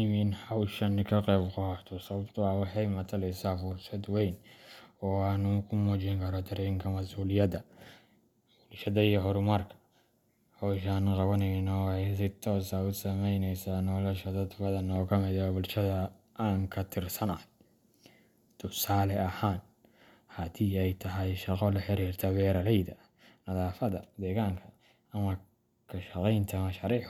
in aan hawshan ka qayb qaato sababtoo ah waxay mataleysaa fursad weyn oo aan ku muujin karo dareenkayga mas’uuliyadda, bulshada iyo horumarka. Hawsha aan qabaneyno waxay si toos ah u saameyneysaa nolosha dad badan oo ka mid ah bulshada aan ka tirsanahay. Tusaale ahaan, haddii ay tahay shaqo la xiriirta beeraleyda, nadaafadda deegaanka, ama ka shaqeynta mashaariic